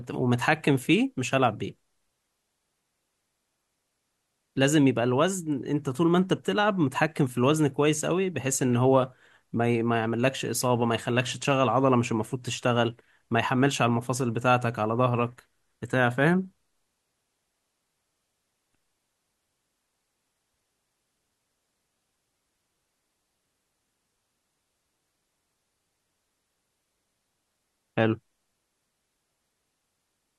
ومتحكم فيه مش هلعب بيه لازم يبقى الوزن انت طول ما انت بتلعب متحكم في الوزن كويس قوي بحيث ان هو ما ي... ما يعملكش اصابه ما يخلكش تشغل عضله مش المفروض تشتغل ما يحملش على المفاصل بتاعتك على ظهرك بتاع فاهم حلو